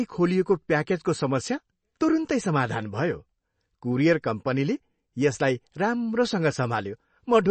खोलिएको प्याकेजको समस्या तुरुन्तै समाधान भयो। कुरियर कम्पनीले यसलाई राम्रोसँग सम्हाल्यो, म